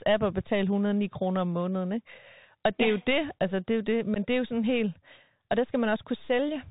app og betale 109 kroner om måneden. Ikke? Og det ja. er jo det, altså det er jo det, men det er jo sådan helt... Og der skal man også kunne sælge,